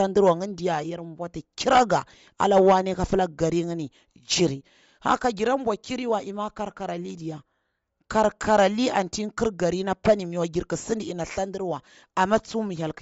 thladirwa, ngin diya ya bwati kira nga da wanne ka pila garir. ngini jiri, haka ka kira bwa kirawa ima karkara ri diya, karkarali atiti kir garini opani, miwa njir ki sidi yana thladirwa amma tsu mi hyel ki